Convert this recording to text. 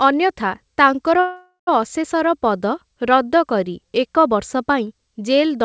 ଅନ୍ୟଥା, ତାଙ୍କର ଅଶେଶର ପଦ, ରଦ୍ଦ କରି, ଏକବର୍ଷ ପାଇଁ ଜେଲ୍‌ଦଣ୍ଡ